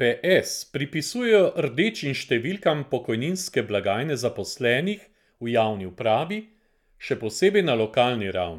pripisujejo rdečim številkam pokojninske blagajne zaposlenih v javni upravi, še posebej na lokalni ravni.